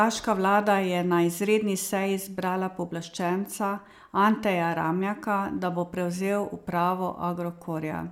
Hrvaška vlada je na izredni seji izbrala pooblaščenca, Anteja Ramljaka, da bo prevzel upravo Agrokorja.